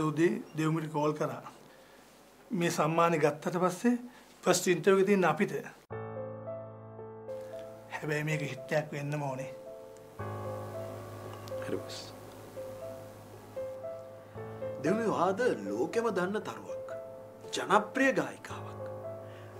උදේ දෙවමිට කෝල් කරා මේ සම්මානය ගත්තට පස්සේ ෆස්ට් ඉන්ටර්වියු දෙන්න අපිට හැබැයි මේක හිටයක් වෙන්නම ඕනේ හැරිවස්. දෙවමි වාද ලෝකෙම දන්න තරුවක්. ජනප්‍රිය ගායිකාවක්.